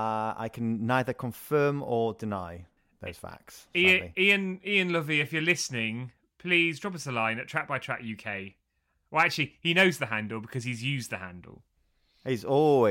Uh, I can neither confirm or deny those facts. Ian, Ian, Ian Lovey, if you're listening, please drop us a line at Track Track by UK. Well, actually, he knows the handle because he's used the handle. He's always